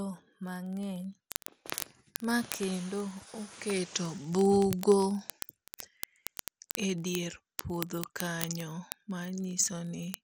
low mang'eny ma kendo oketo bugo e dier puodho kanyo manyiso ni